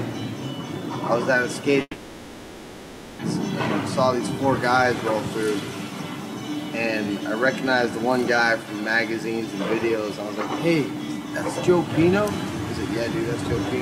I was at a skate friends and saw these four guys roll through. And I recognized the one guy from magazines and videos. I was like, hey, that's Joe Pino? yeah, dude, that's Joe